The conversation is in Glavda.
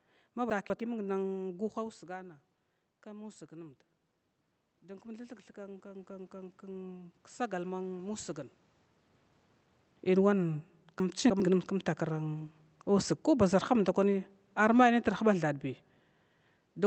watak mung guha usgana km usgunu kn kn kn sagal musgan, inwan km ching nmd kmtakra usgna usg koba ʒarhamdni, armai nitr huba thadbi don